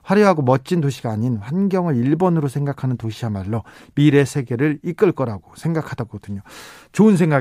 화려하고 멋진 도시가 아닌 환경을 1번으로 생각하는 도시야말로 미래 세계를 이끌 거라고 생각하다거든요. 좋은